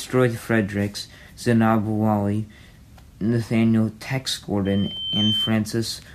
Fitzroy Fredericks; Zeinab Wali; Nathanial "Tex" Gordon; and Frances